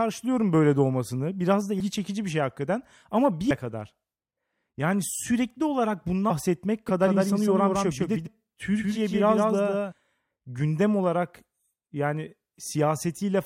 karşılıyorum böyle de olmasını. Biraz da ilgi çekici bir şey hakikaten. Ama bir yere kadar. Yani sürekli olarak bundan bahsetmek kadar insanı yoran bir şey yok. Bir de Türkiye biraz da gündem olarak yani siyasetiyle